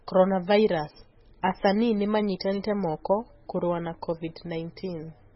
Coronavirus: Asanii nimanyitanite moko kurua na Covid-19.